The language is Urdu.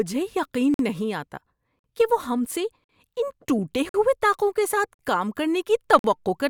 مجھے یقین نہیں آتا کہ وہ ہم سے ان ٹوٹے ہوئے طاقوں کے ساتھ کام کرنے کی توقع